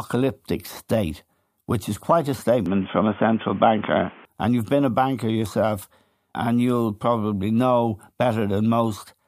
apocalyptic state, which is quite a statement from a central banker. And you've been a banker yourself, and you'll probably know better than most